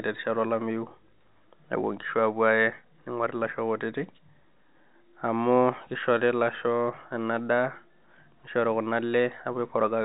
terishata olameyu nepuo inkishu apuo ayee neonguarri ilasho kutitik amu keishori ilasho ena daaa neishorri kuna ale apuo aikorogaki